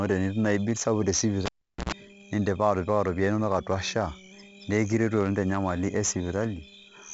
enitum naii bill sapuk tesipitali nidipa atipika iropiyiani inonok atwa Social Health Authority nee ekiretu naleng'' tenyamali esipitali